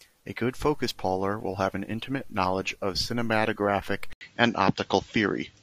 A good focus puller will have an intimate knowledge of cinematographic and optical theory.